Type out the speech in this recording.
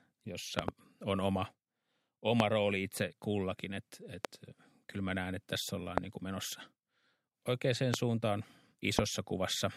jossa on oma, oma rooli itse kullakin, että et, kyllä mä näen, että tässä ollaan niin kuin menossa oikeaan suuntaan isossa kuvassa